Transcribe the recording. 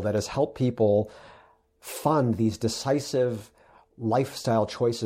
that has helped people fund these decisive lifestyle choices